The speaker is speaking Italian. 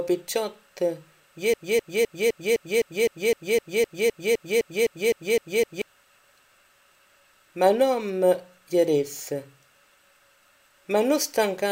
picciot Ma non chiedesse, ma non stancato